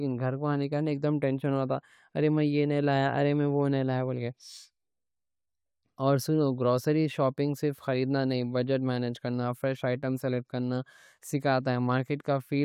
لیکن گھر کوں آنے کے لیے اگر میں وہ نہیں لائے بول گئے، ارے میں یہ نہیں لایا، وہ نہیں لایا، کرکے اور سنو۔ گروسری شاپنگ صرف خریدنا نہیں، بجٹ مینیج کرنا، فریش آئٹمز سیلیکٹ کرنا سکھاتا، مارکٹ کا فیل